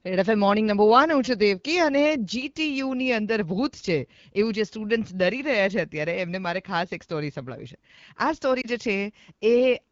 રેડએફએમ morning number one હું છું દેવકી અને જીટીયુની અંદર ભૂત છે એવું જે સ્ટુડન્ટ્સ ડરી રહ્યા છે અત્યારે એમને મારે ખાસ એક સ્ટોરી સંભળાવી છે આ સ્ટોરી જે છે એ